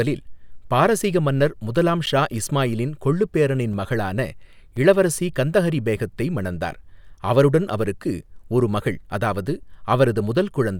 முதலில் பாரசீக மன்னர் முதலாம் ஷா இஸ்மாயிலின் கொள்ளுப் பேரனின் மகளான இளவரசி கந்தஹரி பேகத்தை மணந்தார், அவருடன் அவருக்கு ஒரு மகள் அதாவது அவரது முதல் குழந்தை